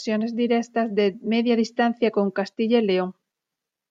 conexiones directas de Media Distancia con Castilla y León.